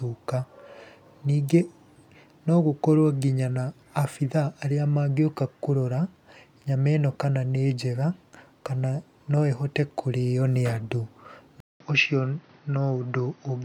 gũthũka. Ningĩ no gũkorwo nginya na abithaa arĩa mangĩũka kũrora nyama ĩno kana nĩ njega kana no ĩhote kũrĩo nĩ andũ. Na ũcio no ũndũ